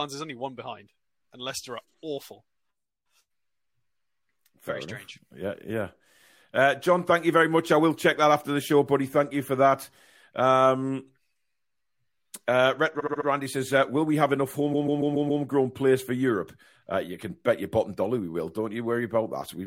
Barnes is only one behind, and Leicester are awful. Very Fair strange. Enough. Yeah, yeah. Uh, John, thank you very much. I will check that after the show, buddy. Thank you for that. Um, uh, Randy says, uh, "Will we have enough homegrown players for Europe?" Uh, you can bet your bottom dollar we will. Don't you worry about that. We,